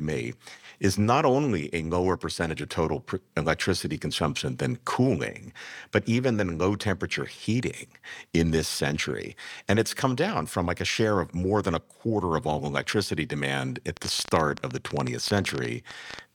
me, is not only a lower percentage of total pr- electricity consumption than cooling, but even than low temperature heating in this century. And it's come down from like a share of more than a quarter of all electricity demand at the start of the 20th century